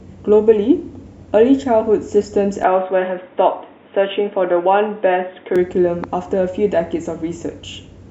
globally early childhood systems elsewhere have stopped searching for the one best curriculum after a few decades of research